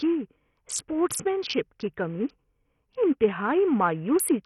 کی sportsmanship کی کمی انتہائی مایوسی